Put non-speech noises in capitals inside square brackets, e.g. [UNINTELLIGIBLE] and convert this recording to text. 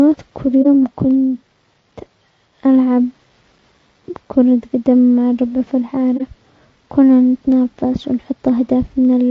هالوقت كل يوم كنت العب كرة قدم مع [UNINTELLIGIBLE] في الحارة كنا نتنافس و نحط اهدافنا